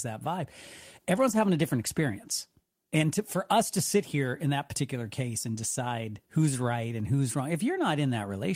that vibe. Everyone's having a different experience. And to, for us to sit here in that particular case and decide who's right and who's wrong, if you're not in that